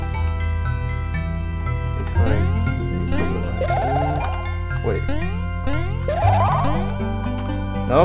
If I... Like Wait. No,